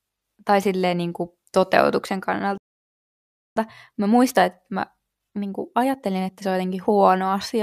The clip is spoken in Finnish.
tai silleen niin kuin toteutuksen kannalta. Mä muistan, että mä niin kuin ajattelin, että se on jotenkin huono asia,